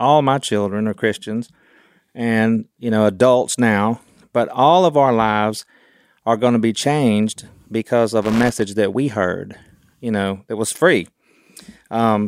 all my children are Christians, and you know, adults now. But all of our lives are going to be changed because of a message that we heard, you know, that was free. Um,